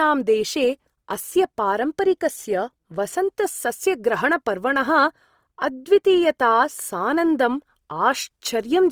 देशे अस्य पारम्परिकस्य वसन्तसस्यग्रहणपर्वणः अद्वितीयता सानन्दम् आश्चर्यं